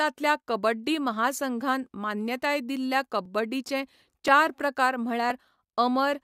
कबड्डी महासंघान मान्यताय दिल्ल्या कबड्डीचे चार प्रकार म्हळ्यार अमर,